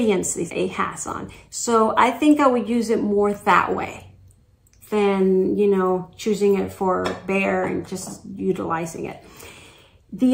radiance this a has on. So I think I would use it more that way than, you know, choosing it for bare and just utilizing it. The